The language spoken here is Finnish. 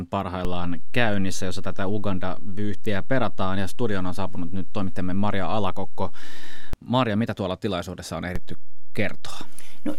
parhaillaan käynnissä, jossa tätä Uganda-vyyhtiä perataan ja studion on saapunut nyt toimittajamme Maria Alakokko. Maria, mitä tuolla tilaisuudessa on ehditty kertoa? No